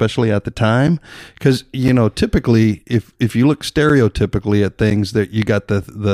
especially at the time. Because you know, typically, if if you look stereotypically at things, that you got the the